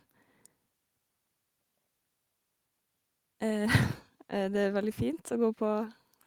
Det er veldig fint å gå på